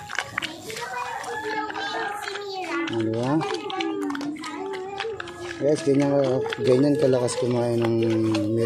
Ano ba? Diba? Guys, ganyan, ganyan kalakas kumain ng Mira